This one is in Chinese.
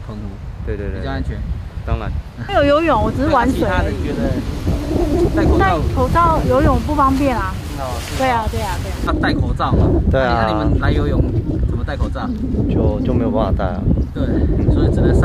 澎湖。对对对，比较安全。当然。还有游泳，我只是玩水。戴口罩游泳不方便啊。对啊，对啊，对啊。他戴口罩嘛，对啊。那你们来游泳，怎么戴口罩？就就没有办法戴啊。对，所以只能上